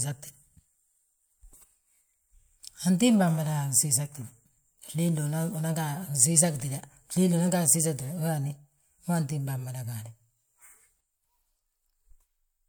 gtída, antiimbaa mada ga a gnsiisa gtída, fleele unan ga a ginsiisa gtída. Ho hani, we antiimbaa mmada gaade,